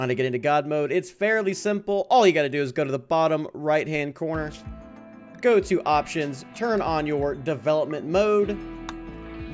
how to get into God mode, it's fairly simple. All you got to do is go to the bottom right-hand corner, go to options, turn on your development mode.